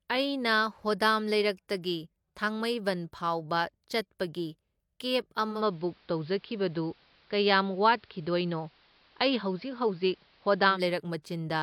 ꯑꯩꯅ ꯍꯣꯗꯥꯝ ꯂꯩꯔꯛꯇꯒꯤ ꯊꯥꯡꯃꯩꯕꯟ ꯐꯥꯎꯕ ꯆꯠꯄꯒꯤ ꯀꯦꯕ ꯑꯃ ꯕꯨꯛ ꯇꯧꯖꯈꯤꯕꯗꯨ ꯀꯌꯥꯝ ꯋꯥꯠꯈꯤꯗꯣꯏꯅꯣ? ꯑꯩ ꯍꯧꯖꯤꯛ ꯍꯧꯖꯤꯛ ꯍꯣꯗꯥꯝ ꯂꯩꯔꯛ ꯃꯆꯤꯟꯗ